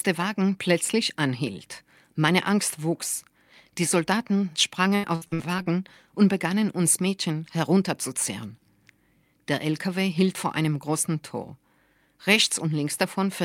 der Wagen plötzlich anhielt. Meine Angst wuchs. Die Soldaten sprangen aus dem Wagen und begannen uns Mädchen herunterzuzehren. Der LKW hielt vor einem großen Tor. Rechts und links davon